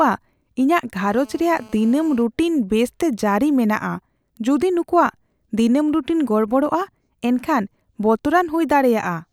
ᱤᱧᱟᱹᱜ ᱜᱷᱟᱨᱚᱸᱡ ᱨᱮᱭᱟᱜ ᱫᱤᱱᱟᱹᱢ ᱨᱩᱴᱤᱱ ᱵᱮᱥᱛᱮ ᱡᱟᱹᱨᱤ ᱢᱮᱱᱟᱜᱼᱟ ᱾ ᱡᱩᱫᱤ ᱱᱩᱠᱩᱣᱟᱜ ᱫᱤᱱᱟᱹᱢ ᱨᱩᱴᱤᱱ ᱜᱚᱲᱵᱚᱲᱚᱜᱼᱟ ᱮᱱᱠᱷᱟᱱ ᱵᱚᱛᱚᱨᱟᱱ ᱦᱩᱭ ᱫᱟᱲᱮᱭᱟᱜᱼᱟ ᱾